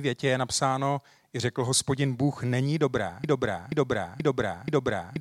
větě je napsáno, i řekl hospodin Bůh, není dobré,